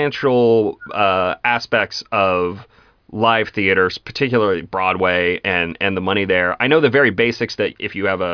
financial uh, aspects of live theaters, particularly Broadway and and the money there. I know the very basics that if you have